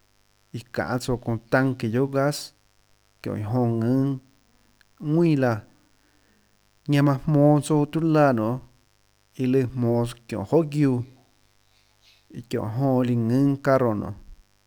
iã çanê tsouã çounã tançe guiohà gas çióhå iã jonã ðùnâ ðuinà laã ñanã manã jmonå tsouã tuâ laã nionê iã lùã jmonås çióhå johà guiuã iã çióhå jonã líã ðùnâ carro nonê.